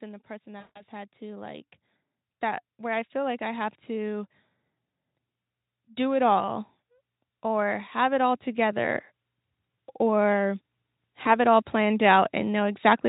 been the person that had to like that where I feel like I have to do it all or have it all together or have it all planned out and know exactly